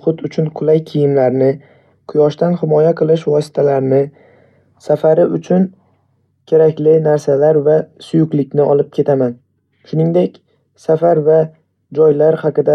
muhit uchun qulay kiyimlarni, quyoshdan himoya qilish vositalarini, safari uchun kerakli narsalar va suyuqlikni olib ketaman. Shuningdek, safar va joylar haqida